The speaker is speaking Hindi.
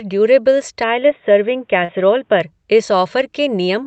ड्यूरेबल स्टाइलस सर्विंग कैसेरोल पर इस ऑफ़र के नियम